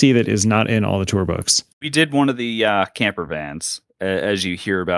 see that is not in all the tour books? We did one of the uh, camper vans, as you hear